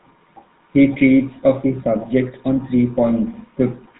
He treats of his subject on three points: the